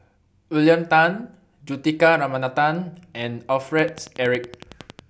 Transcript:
William Tan Juthika Ramanathan and Alfred Eric